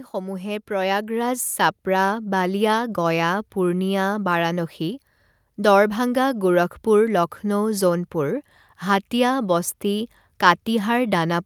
লগাড়ীসমূহে Prayagraj, Chhapra, Ballia, Gaya, Purnia, Varanasi, Darbhanga, Gorakhpur, Lucknow, Jaunpur, Hatia, Basti, Katihar, Danapur,